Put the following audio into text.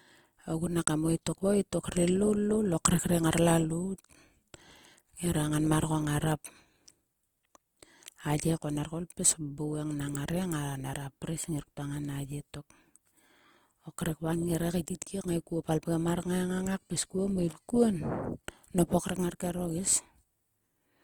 Ogun ekam o itok va o itok ri loul loul. O krek ri ngar lalout ngira ngan mar ko ngara. A ye ko nera pis bou engnang ngar he nera pris ngir ktua ngan a ye tok. O krek vang ngir ngai kaititgi kngai kuo pal pgem mar kngai ngai kpis kuon. Nop o krek ngar kero iis.